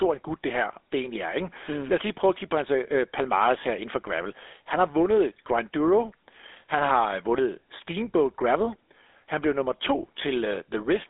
stor en gut det her det egentlig er. Ikke? Mm. Lad os lige prøve at kigge på hans øh, palmares her inden for gravel. Han har vundet Grand Duro, han har øh, vundet Steamboat Gravel, han blev nummer to til øh, The Rift